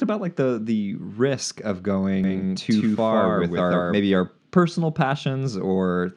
about like the the risk of going too far with our maybe our personal passions or